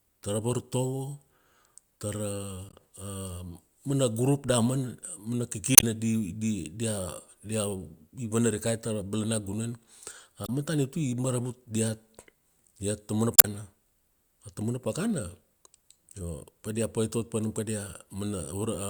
tara vartovo, tara mana gurup damana mana kikil di-di-dia, dia iavana rikai ta rabalana gunan, amatanitu imaravut diat, diat taumana pakana. Taumana pakana io padia pait ot panam kadia mana